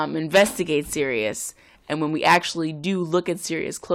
um, investigate Sirius. And when we actually do look at Sirius